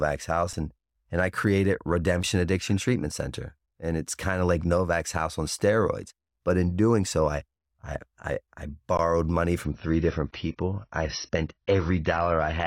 Novak's house. And and I created Redemption Addiction Treatment Center. And it's kind of like Novak's house on steroids. But in doing so, I, I, I, I borrowed money from three different people. I spent every dollar I had